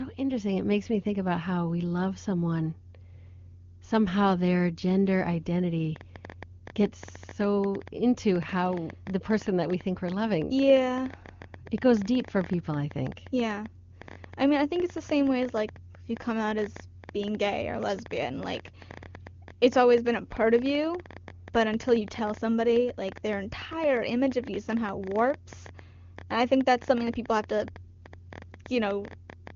interesting. It makes me think about how we love someone. Somehow their gender identity get so into how the person that we think we're loving. Yeah. It goes deep for people, I think. Yeah. I mean, I think it's the same way as like if you come out as being gay or lesbian, like it's always been a part of you, but until you tell somebody, like their entire image of you somehow warps. And I think that's something that people have to you know,